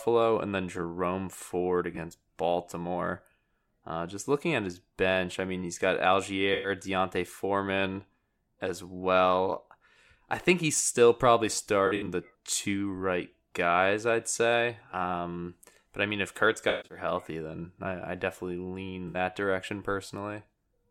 Buffalo, and then Jerome Ford against Baltimore. Uh, just looking at his bench, I mean, he's got Allgeier, D'Onta Foreman as well. I think he's still probably starting the two right guys, I'd say. Um, but I mean, if Curt's guys are healthy, then I, I definitely lean that direction personally.